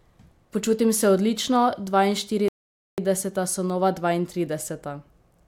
Počutim se odlično, dvainštirideseta so nova dvaintrideseta.